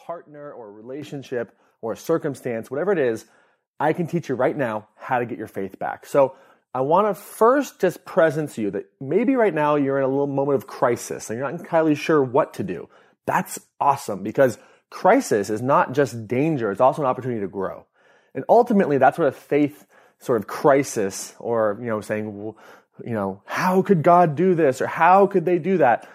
partner or a relationship or a circumstance, whatever it is, I can teach you right now how to get your faith back. So I want to first just present to you that maybe right now you're in a little moment of crisis and you're not entirely sure what to do. That's awesome because crisis is not just danger, it's also an opportunity to grow. And ultimately, that's what a faith sort of crisis or, you know, saying, you know, how could God do this or how could they do that?